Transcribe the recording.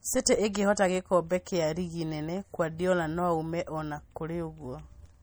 City ĩngĩhota gĩkombe kĩa rigi nene, Kuradiola noaume ona kũrĩ ũguo